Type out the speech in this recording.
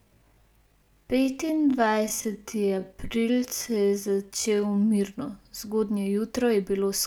Petindvajseti april se je začel mirno, zgodnje jutro je bilo